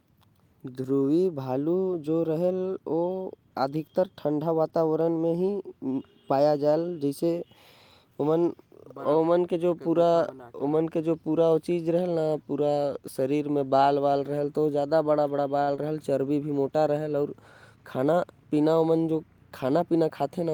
ध्रुवी भालू मन ठंडा म रहथे अउ ओमन के पास मोटा चमड़ी होथे।